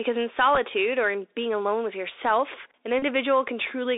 Because in solitude or in being alone with yourself, an individual can truly